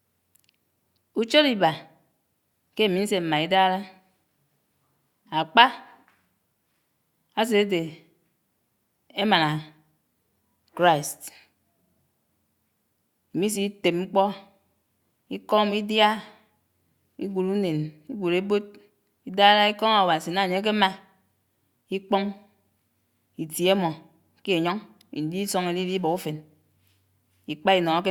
Uchóró iba ke ámi nse mmà idará, akpá asédé emmáná christ, im'isi ítèm mkpó, íkom, idia, ígwod unen, ígwod ebod, ídara íkom Áwasi naña anyé'kemá Íkpoñ ítie amó ke anyoñ ndi isoñ irírí bó ufen, ikpá inòr ke